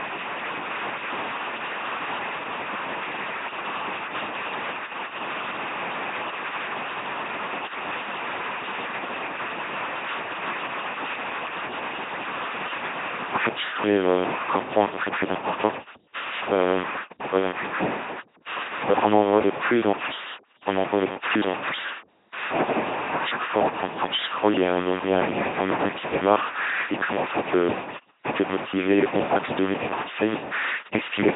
En fait, tu soulèves euh, un point très très important. Euh, voilà, vu que euh, on en voit de plus en plus. On en voit de plus en plus. À chaque fois, quand, quand tu scrolles, il y a un, autre- il y a, il y a- il y en a un qui démarre, il commence à te, à te motiver ou à te donner des conseils. Est-ce qu'il est